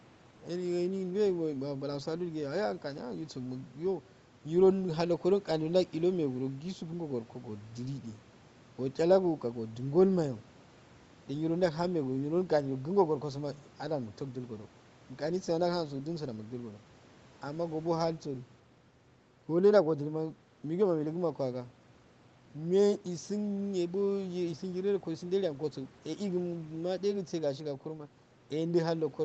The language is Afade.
Ehni juwe go buku ango alu jige ayagin kaniya nirsomo yo niro alongoro gani jalchelo meguju gisu go gornngo ajiliji go chalogo ka goji gol mayo jiniro joham megu niro gani gungo goro kasoma ajamutu jun godo go ganiksodama junso moto sul gojo amma abo halsoju walle ja ajulima magiyo melugo aga agag me isin ne bo isun yive ronko isun jaliago su eh igummeajegise gashigo kur oma inji hallongoju